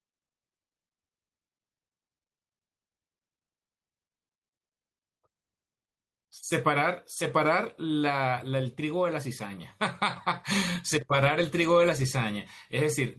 Separar, separar la, la- el trigo de la cizaña. Separar el trigo de la cizaña. Es decir,